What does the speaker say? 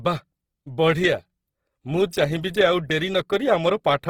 ବାଃ, ବଢ଼ିଆ! ମୁଁ ଚାହିଁବି ଯେ ଆଉ ଡେରି ନକରି ଆମର